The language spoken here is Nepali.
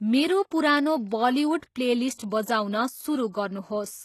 मेरो पुरानो बलिउड प्लेलिस्ट बजाउन सुरु गर्नुहोस्।